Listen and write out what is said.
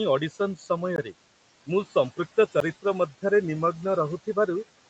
audition ସମୟରେ ମୁଁ ସମ୍ପୃକ୍ତ ଚରିତ୍ର ମଧ୍ୟରେ ନିମଗ୍ନ ରହୁଥିବାରୁ